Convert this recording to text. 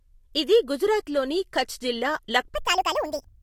ఇది గుజరాత్లోని కచ్ జిల్లా లఖ్పత్ తాలూకాలో ఉంది.